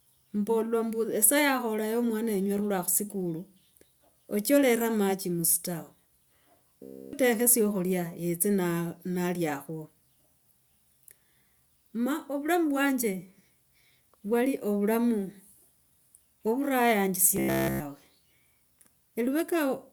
Mbolwa mbu esaa yakhola yenyu arula khusikulu, oche olere amatsi musitawa oohe otekhe syakhulya yotse naliakho. Ma ovulamu uwanje, vwali ovulamu ovura yanjisia tawe. Eluveka ooh,